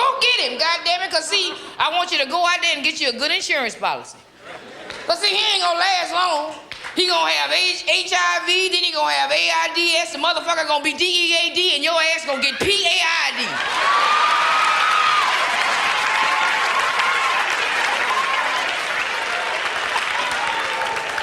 Go get him, goddamn it. Cause see, I want you to go out there and get you a good insurance policy. Cause see, he ain't gonna last long. He gonna have H HIV, then he gonna have AIDS. The motherfucker gonna be DEAD, and your ass gonna get PAD.